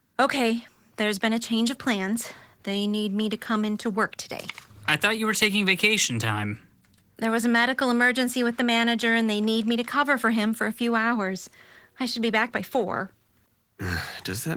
Okay, there's been a change of plans. They need me to come into work today. I thought you were taking vacation time. There was a medical emergency with the manager, and they need me to cover for him for a few hours. I should be back by four. Does that